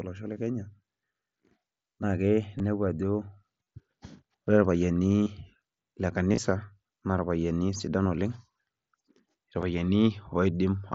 tolosho lekenya na inepu ajo ore irpayiani lekanisa na irpayiani sidan oleng oidim